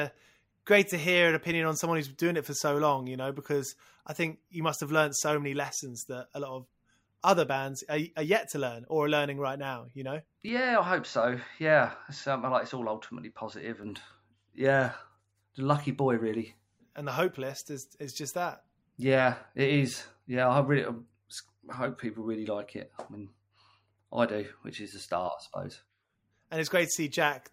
great to hear an opinion on someone who's doing it for so long, you know, because I think you must have learned so many lessons that a lot of other bands are, are, yet to learn or are learning right now you know yeah i hope so yeah it's um, like it's all ultimately positive and yeah the lucky boy really and the hope list is is just that yeah it is yeah i really I um, hope people really like it i mean i do which is a start i suppose and it's great to see jack